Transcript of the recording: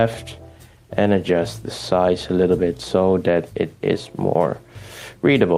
left, and adjust the size a little bit so that it is more readable